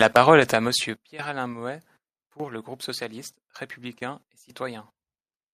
La parole est à Monsieur Pierre-Alain Muet, pour le groupe socialiste, républicain et citoyen.